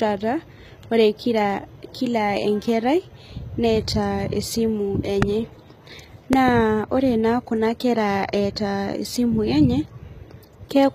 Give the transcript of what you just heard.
taata ore kila enkerai neeta esimu enye na ore na kuna kera eeta simui enye keaku